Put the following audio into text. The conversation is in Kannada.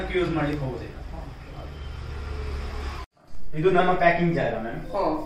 ಕಾರಣಕ್ಕೂ ಯೂಸ್ ಮಾಡ್ಲಿಕ್ಕೆ ಹೋಗುದಿಲ್ಲ ಇದು ನಮ್ಮ ಪ್ಯಾಕಿಂಗ್ ಜಾಗ ಮ್ಯಾಮ್